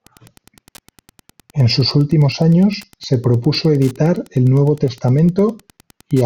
En sus últimos años se propuso editar el Nuevo Testamento y a